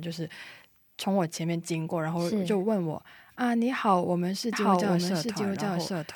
就是从我前面经过，然后就问我啊，你好，我们是基督教的社团，然后